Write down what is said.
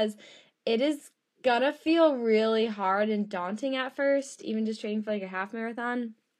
it is gonna feel really hard and daunting at first, even just training for like a half marathon.